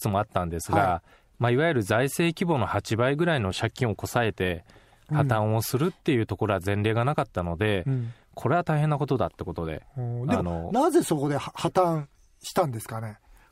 つもあったんですが、はいまあ、いわゆる財政規模の8倍ぐらいの借金をこさえて破綻をするっていうところは前例がなかったので、うんこれは大変なことだってことで、うんあのなぜそこで破綻したんですかね